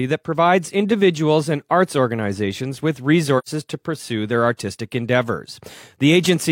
that provides individuals and arts organizations with resources to pursue their artistic endeavors. The agency